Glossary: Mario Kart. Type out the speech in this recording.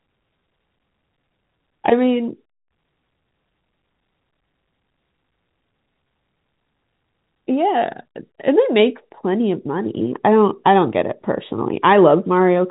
I mean, Yeah, and they make plenty of money. I don't I don't get it personally. I love Mario